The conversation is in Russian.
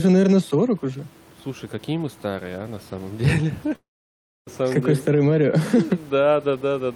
наверное, 40 уже. Слушай, какие мы старые, а, на самом деле. самом Какой деле. старый Марио. да, да, да, да,